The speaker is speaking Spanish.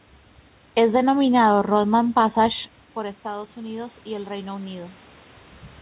Es denominado "Rodman Passage" por Estados Unidos y el Reino Unido.